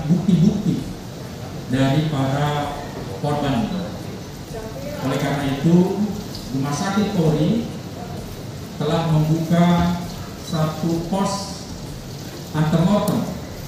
bukti-bukti dari para korban. Oleh karena itu, Rumah Sakit Polri telah membuka satu pos antemortem